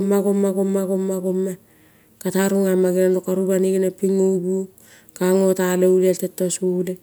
goma goma goma kate ninga ma ngeniong rong karu banoi geniong ping ngo bung ka ngotea le olial tento solea.